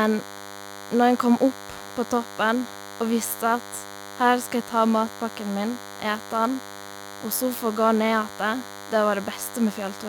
Men når en kom opp på toppen og visste at her skal jeg ta matpakken min, ete han, og så få gå ned att, det var det beste med fjellturene.